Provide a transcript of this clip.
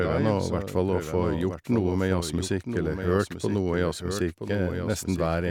live, så prøver jeg nå hvert fall å få gjort noe med jazzmusikk eller hørt på noe jazzmusikk